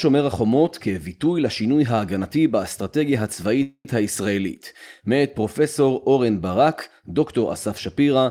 שומר החומות כביטוי לשינוי ההגנתי באסטרטגיה הצבאית הישראלית, מאת פרופסור אורן ברק, דוקטור אסף שפירא